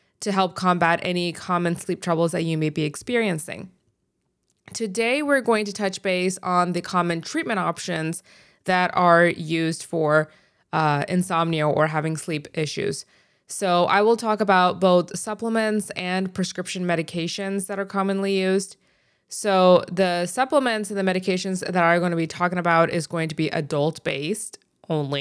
to help combat any common sleep troubles that you may be experiencing. Today, we're going to touch base on the common treatment options that are used for uh, insomnia or having sleep issues. So, I will talk about both supplements and prescription medications that are commonly used. So, the supplements and the medications that I'm going to be talking about is going to be adult based only.